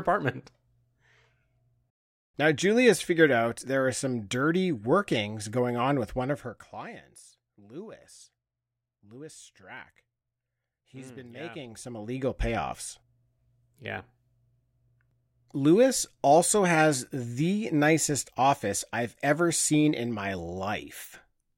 apartment. Now, Julia's figured out there are some dirty workings going on with one of her clients, Louis. Louis Strack. He's mm, been making yeah. some illegal payoffs. Yeah. Louis also has the nicest office I've ever seen in my life.